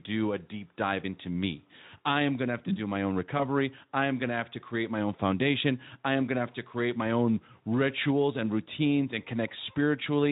do a deep dive into me. I am going to have to do my own recovery. I am going to have to create my own foundation. I am going to have to create my own rituals and routines and connect spiritually